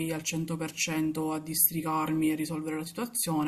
al 100% a districarmi e risolvere la situazione,